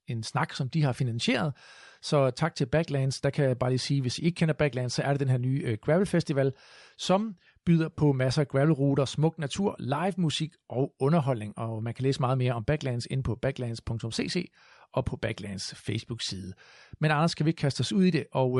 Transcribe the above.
en snak, som de har finansieret. Så tak til Backlands. Der kan jeg bare lige sige, hvis I ikke kender Backlands, så er det den her nye øh, Gravel Festival, som byder på masser af gravelruter, smuk natur, live musik og underholdning. Og man kan læse meget mere om Backlands ind på backlands.cc og på Backlands Facebook-side. Men Anders, skal vi ikke kaste os ud i det og